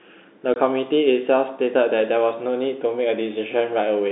the Committee itself stated that there was no need to make a decision right away